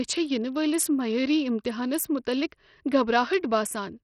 چھےٚ ینہٕ وٲلس میٲری امتحانس متعلق گھبراہٹ باسان۔